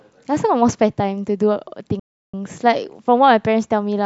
last time got more spare time to do things like from what my parents tell me